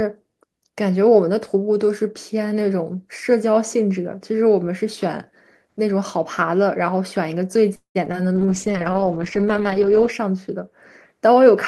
是感觉我们的徒步都是偏那种社交性质的，就是我们是选那种好爬的，然后选一个最简单的路线，然后我们是慢慢悠悠上去的。但我有